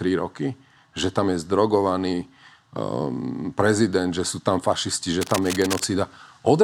3 roky? Že tam je zdrogovaný Ehm, prezident, že sú tam fašisti, že tam je genocida.